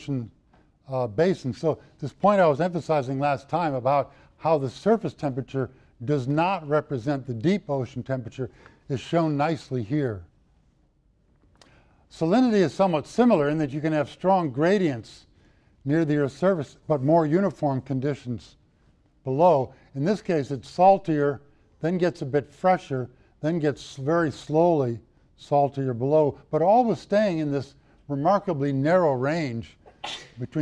ocean uh, basin. So this point I was emphasizing last time about how the surface temperature does not represent the deep ocean temperature is shown nicely here. Salinity is somewhat similar in that you can have strong gradients near the Earth's surface, but more uniform conditions below. In this case, it's saltier, then gets a bit fresher, then gets very slowly saltier below, but always staying in this remarkably narrow range between